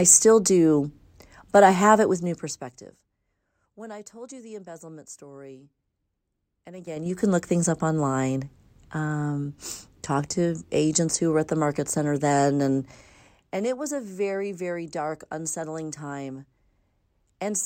still do, but I have it with new perspective. When I told you the embezzlement story, and again, you can look things up online, um, talk to agents who were at the market center then, and and it was a very, very dark, unsettling time and